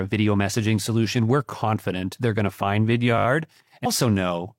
a video messaging solution, we're confident they're going to find Vidyard also know